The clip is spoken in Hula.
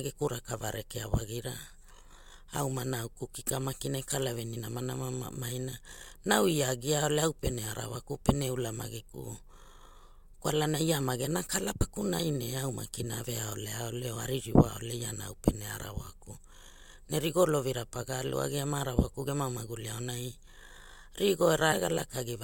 geku rakava rekea wagira au ma nauku kika maki e kalaveni namanama maina, na au ia agia ole au pere rawaku pene ulamagiku kwalana ia ma gena kala pakunai ne au makina ave aolea ole or aririwa ole iana au pene arawaku ne rigolo vira paga aluagia ma arawaku gena maguli aonai rigo e rage gera ga lakagi